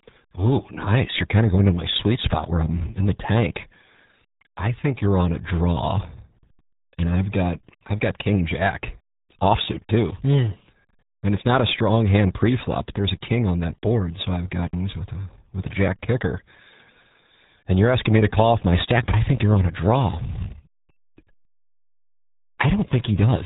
Ooh, nice. You're kind of going in my sweet spot where I'm in the tank. I think you're on a draw, and I've got I've got King Jack offsuit too. Mm. And it's not a strong hand pre-flop. There's a king on that board, so I've got things with a with a jack kicker. And you're asking me to call off my stack, but I think you're on a draw. I don't think he does.